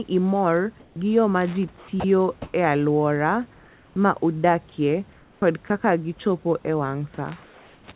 imor gi yo ma ji tiyogo e alwora ma udakie kod kaka gichopo e wang' sa.